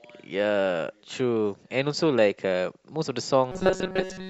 ya true and also like uh most of the song doesn't resonate